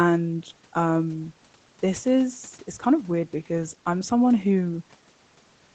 And um, this is it's kind of weird because I'm someone who